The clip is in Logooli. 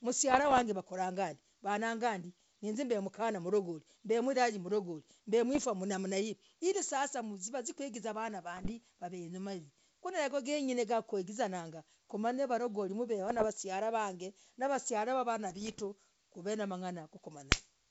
vusilah vag wakulanga ndii. neeze mbemkanah. mgoli. mb. Moyai, mgoli. mbemwifaa. namnahi, hili sasa vazie kuigaa. vanaa vadii wainyumah hii nkokuigizah vanaa vag n agovuzah